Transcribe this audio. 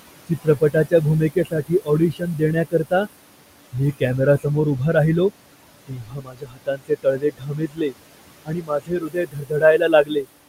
चित्रपटाच्या भूमिकेसाठी ऑडिशन देण्याकरता मी कॅमेऱ्यासमोर उभा राहिलो तेव्हा माझ्या हातांचे तळवे घामेजले आणि माझे हृदय धडधडायला लागले.